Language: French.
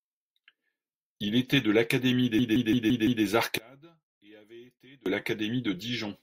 Il était de l’académie des Arcades, et avait été de l’académie de Dijon.